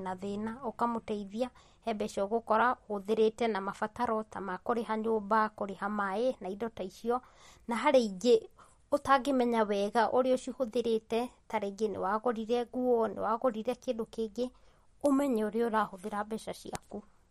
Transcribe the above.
wĩna thĩna ũkamũteithia. He mbeca ũgũkora ũhũthĩrĩte na mabataro ta ma kũrĩha nyũmba, kũrĩha maĩ na indo ta icio, na harĩ ĩngĩ ũtangĩmenya wega ũrĩa ũcihũthĩrĩte ta rĩngĩ nĩ wagũrire nguo, nĩ wagũrire kĩndũ kĩngĩ. Ũmenye ũrĩa ũrahũthĩra mbeca ciaku.